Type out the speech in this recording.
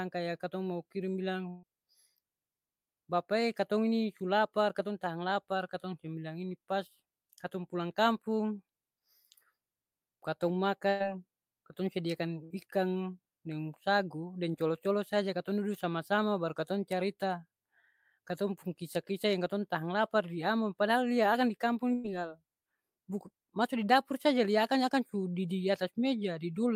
kaya katong mau kirim bilang bapa e katong ini su lapar, katong tahang lapar, katong seng bilang ini, pas katong pulang kampung, katong makang, katong sediakan ikang deng sagu deng colo-colo saja katong dudu sama-sama baru katong carita katong pung kisah-kisah yang katong tahang lapar di ambon, padahal lia akang di kampung tinggal masu di dapur saja lia akang lai akang su di atas meja, di dulang.